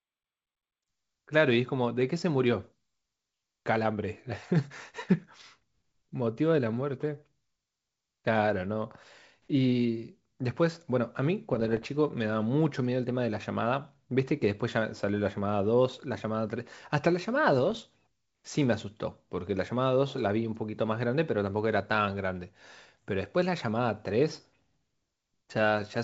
Claro, y es como, ¿de qué se murió? Calambre. ¿Motivo de la muerte? Claro, no. Y después, bueno, a mí cuando era chico me daba mucho miedo el tema de la llamada. Viste que después ya salió la llamada dos la llamada tres Hasta la llamada dos sí me asustó, porque la llamada dos la vi un poquito más grande, pero tampoco era tan grande. Pero después la llamada tres ya, ya